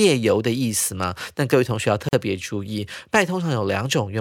由的意思吗？那各位同学要特别注意，by 通常有两种用